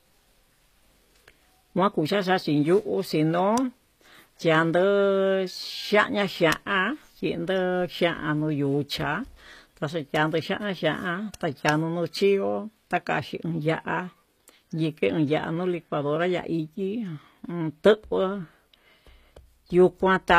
kuan kuchacha xin nuu xhino'ó xhiando xhina xhián kindo xhian nuu yuchiá taxoyian xhian xhian, chanunu xhió takaxhi ya'a like ya'á licuadora ya'á ichí yuu tuku yuu kuan